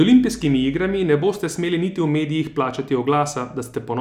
olimpijskimi igrami ne boste smeli niti v medijih plačati oglasa, da ste